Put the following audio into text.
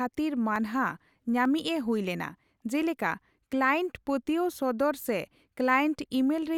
ᱠᱷᱟᱹᱛᱤᱨ ᱢᱟᱹᱱᱦᱟᱹ ᱧᱟᱢᱤᱪᱼᱮ ᱦᱩᱭᱞᱮᱱᱟ, ᱡᱮᱞᱮᱠᱟ ᱠᱞᱟᱭᱮᱱᱴ ᱯᱟᱹᱛᱤᱭᱟᱹᱣ ᱥᱚᱫᱚᱨ ᱥᱮ ᱠᱞᱟᱭᱮᱱᱴ ᱤᱢᱮᱞ